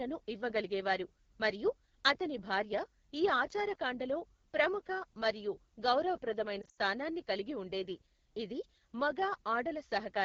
ఇవ్వగలిగేవారు, మరియు అతని భార్య ఈ ఆచారకాండలో ప్రముఖ మరియు గౌరవప్రదమైన స్థానాన్ని కలిగి ఉండేది, ఇది మగ ఆడల సహకారం,